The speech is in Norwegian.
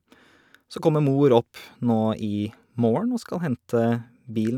Så kommer mor opp nå i morgen og skal hente bilen